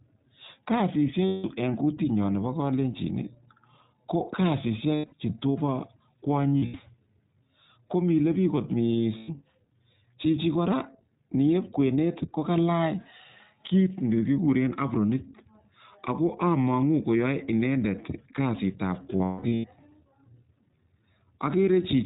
Kasini eng' kutitnyo nepo Kalenjin ko kasishek che topa kwonyik, ko milei piik missing'. Chichi kora nep kwenet ko kelach kit ne kikureb apronit. Ako amang'u kole yae inendet kasit ap kwong'set. Akere